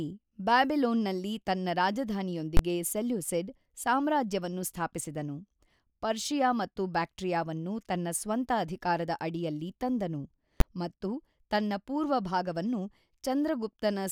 ಬ್ಯಾಬಿಲೋನ್‌ನಲ್ಲಿ ತನ್ನ ರಾಜಧಾನಿಯೊಂದಿಗೆ ಸೆಲ್ಯೂಸಿಡ್ ಸಾಮ್ರಾಜ್ಯವನ್ನು ಸ್ಥಾಪಿಸಿದನು, ಪರ್ಷಿಯಾ ಮತ್ತು ಬ್ಯಾಕ್ಟ್ರಿಯಾವನ್ನು ತನ್ನ ಸ್ವಂತ ಅಧಿಕಾರದ ಅಡಿಯಲ್ಲಿ ತಂದನು, ಮತ್ತು ತನ್ನ ಪೂರ್ವ ಭಾಗವನ್ನು ಚಂದ್ರಗುಪ್ತನ